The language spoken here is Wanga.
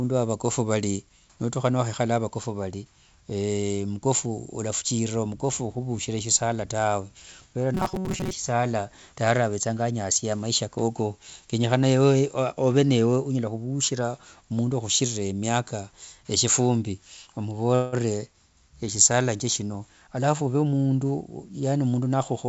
abakofu bali. Notuha nwahaehala abakofu bali, olafichilila omukofu huhubushila shisala tawe huvera nahuvuhila shisala tayari avetsanga anyashia maisha koko. Kenyahana obe newe onyala hubushira mundu uhushilile miaka eshifumbi omuvolele eshisala ndeshino. Alafu obe mundu yani mundu nahuhonya